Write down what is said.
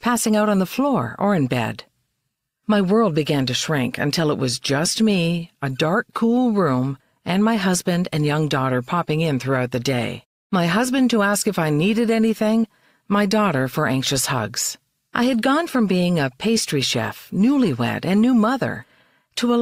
passing out on the floor or in bed. My world began to shrink until it was just me, a dark, cool room, and my husband and young daughter popping in throughout the day. My husband to ask if I needed anything, my daughter for anxious hugs. I had gone from being a pastry chef, newlywed, and new mother to a